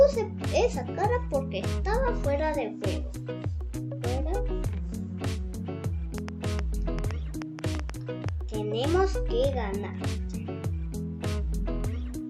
esa cara porque estaba fuera de juego. Tenemos que ganar.